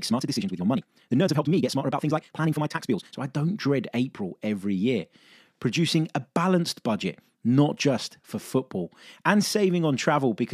smarter decisions with your money. The nerds have helped me get smarter about things like planning for my tax bills so I don't dread April every year, producing a balanced budget – not just for football, and saving on travel because